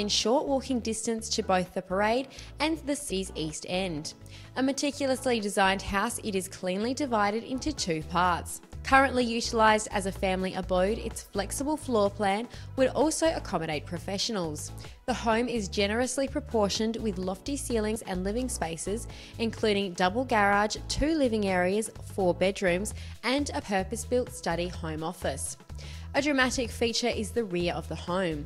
short walking distance to both the parade and the city's east end. A meticulously designed house, it is cleanly divided into two parts. Currently utilised as a family abode, its flexible floor plan would also accommodate professionals. The home is generously proportioned with lofty ceilings and living spaces, including double garage, two living areas, four bedrooms, and a purpose built study home office. A dramatic feature is the rear of the home.